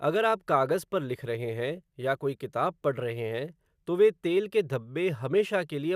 अगर आप कागज़ पर लिख रहे हैं, या कोई किताब पढ़ रहे हैं, तो वे तेल के धब्बे, हमेशा के लिए